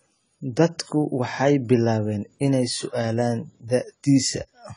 Dadku waxay bilaabeen inay su'aalaan da'diisa.